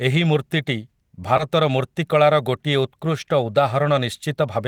ଏହି ମୂର୍ତ୍ତିଟି ଭାରତର ମୂର୍ତ୍ତିକଳାର ଗୋଟିଏ ଉତ୍କୃଷ୍ଟ ଉଦାହରଣ ନିଶ୍ଚିତ ଭାବେ